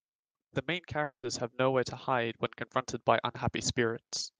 The main characters have nowhere to hide when confronted by unhappy spirits.